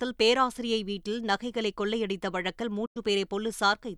பேராசிரியை வீட்டில் நகைகளை கொள்ளையடித்த வழக்கில் மூன்று பேரை போலீசார் கைது